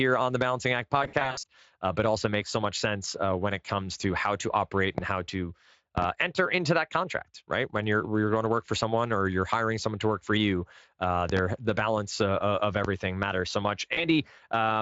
here on the Balancing Act podcast, but also makes so much sense when it comes to how to operate and how to uh, enter into that contract, right? When you're you're going to work for someone or you're hiring someone to work for you, uh, there the balance uh, uh, of everything matters so much. Andy, um,